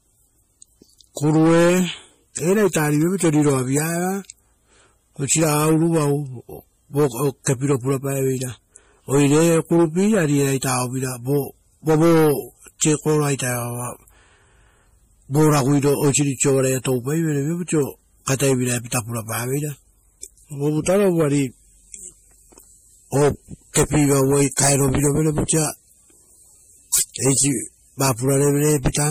korue, eraita ari viapau oiso riraavii a evaa, oisi raga uruvau vokepiro purapae veira. Oire rera iare korupii, ari eraita aue vira circle vo akoko aeva, voraguiro oisiri sovaraia toupaivere. Viapau oiso katai vira epita porapaveira, ovuta rovu ari okepiva uvai kae rovi rovere vosa eisi va purare vere epitaa.